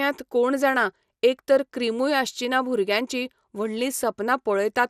गोंयांत कोण जाणा एकतर क्रिमूय आसची ना भुरग्यांची व्हडलीं सपनां पळयता